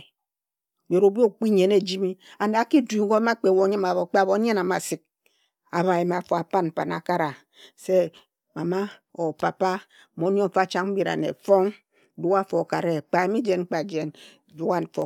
But ebhu okpi nyen ejimi, ane a ki du npo ma kpe we anyim abho, ma kpe abhon nyen ama asik abha yimi afo apan n pan akara, se mama or papa, mmon nyo fa chang mbiranefone. Rue afo kari ye kpe ayimi jen kpe jen ru wun a for